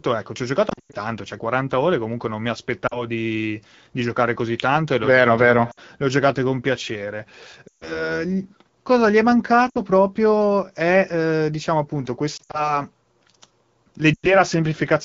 ecco, ci ho giocato anche tanto, cioè 40 ore, comunque non mi aspettavo di, di giocare così tanto e l'ho, vero, giocato, vero. l'ho giocato con piacere. Eh, cosa gli è mancato proprio è, eh, diciamo appunto, questa leggera semplificazione,